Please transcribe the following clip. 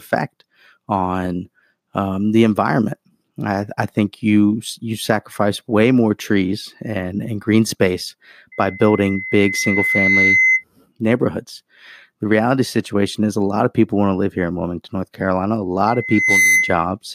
effect on um, the environment. I, I, think you you sacrifice way more trees and, and green space by building big single family neighborhoods. The reality situation is a lot of people want to live here in Wilmington, North Carolina. A lot of people need jobs